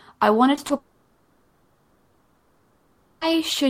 I wanted to talk Why should